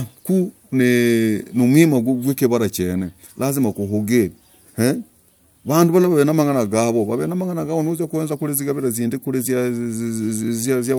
kuu. eeee. mmm, nimwimah yakivarah. chen lazima ug. ee vanduuwave wanamang'ana chavoo waven mang'ana gavoo wane mang'ana javoo ata nololah magabirah zindiii kwiri zaaa zaaa.